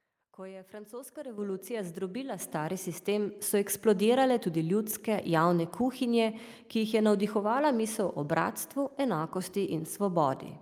Ko je francoska revolucija zdrobila stari sistem, so eksplodirale tudi ljudske, javne kuhinje, ki jih je navdihovala misel o bratstvu, enakosti in svobodi.